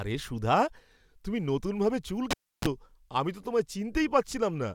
আরে সুধা, তুমি নতুনভাবে চুল আমি তো তোমায় চিনতেই পারছিলাম না!